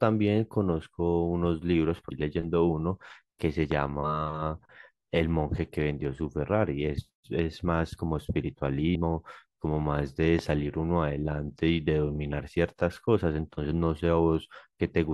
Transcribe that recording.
también conozco unos libros, por estoy leyendo uno que se llama el monje que vendió su Ferrari. Ese es, es más como espiritualismo, como más de salir uno adelante y de dominar ciertas cosas. Entonces, no sé a vos qué te